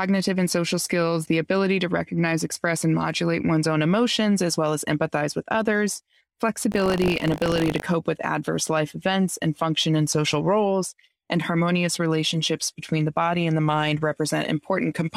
cognitive and social skills, the ability to recognize, express, and modulate one's own emotions, as well as empathize with others, flexibility and ability to cope with adverse life events and function in social roles, and harmonious relationships between the body and the mind represent important